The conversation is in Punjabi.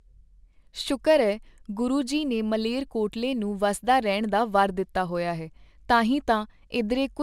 ਸ਼ੁਕਰ ਐ ਗੁਰੂ ਜੀ ਨੇ ਮਲੇਰਕੋਟਲੇ ਨੂੰ ਵਸਦਾ ਰਹਿਣ ਦਾ ਵਰ ਦਿੱਤਾ ਹੋਇਆ ਹੈ ਤਾਂ ਹੀ ਤਾਂ ਇਧਰੇ